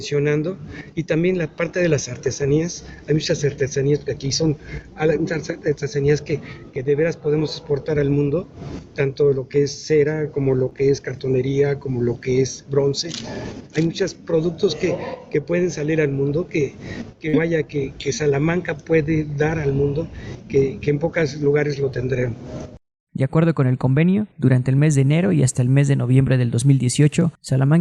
mencionando y también la parte de las artesanías. Hay muchas artesanías que aquí son artesanías que, que de veras podemos exportar al mundo, tanto lo que es cera como lo que es cartonería, como lo que es bronce. Hay muchos productos que, pueden salir al mundo, que, vaya, que, Salamanca puede dar al mundo, que, que en pocos lugares lo tendrán. De acuerdo con el convenio, durante el mes de enero y hasta el mes de noviembre del 2018, Salamanca